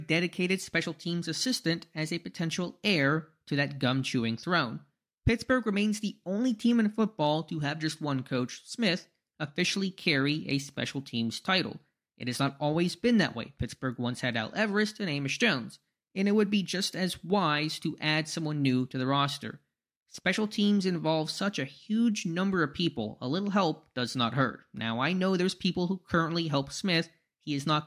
dedicated special teams assistant as a potential heir to that gum chewing throne. Pittsburgh remains the only team in football to have just one coach, Smith, officially carry a special teams title. It has not always been that way. Pittsburgh once had Al Everest and Amos Jones, and it would be just as wise to add someone new to the roster. Special teams involve such a huge number of people, a little help does not hurt. Now, I know there's people who currently help Smith. He is not